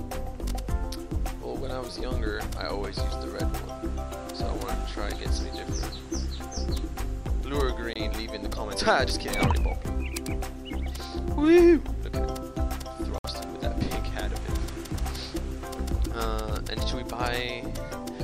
Well, when I was younger, I always used the red one, so I wanted to try and get something different. Blue or green, leave in the comments. Ha, ah, just kidding, I already bought blue. Woo! Look at Thrusting with that pink hat of it. Uh, and should we buy...